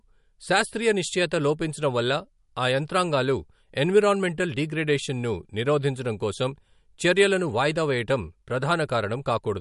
శాస్త్రీయ నిశ్చయత లోపించడం వల్ల ఆ యంత్రాంగాలు ఎన్విరాన్మెంటల్ డిగ్రేడషన్ ను నిరోధించడం కోసం చర్యలను వాయిదా వేయడం ప్రధాన కారణం కాకూడదు.